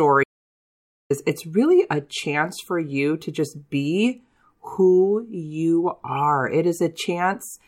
story is it's really a chance for you to just be who you are. It is a chance